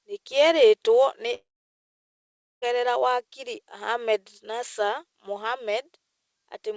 nĩ kĩeretwo nĩ kũgerera wakiri Ahmednasir Mohamed atĩ